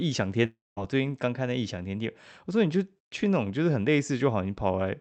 异想天啊！最近刚看那异想天地，我说你就去那种，就是很类似，就好像你跑来